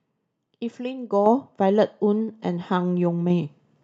Evelyn Goh Violet Oon and Han Yong May